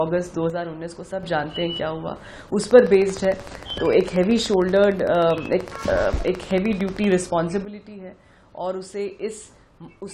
अगस्त 2019 को सब जानते हैं क्या हुआ उस पर बेस्ड है तो एक हैवी शोल्डर्ड एक एक हैवी ड्यूटी रिस्पॉन्सिबिलिटी है और उसे इस